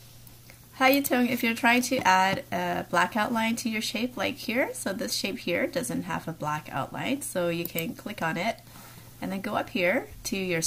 How you tone If you're trying to add a black outline to your shape like here, so this shape here doesn't have a black outline, so you can click on it and then go up here to your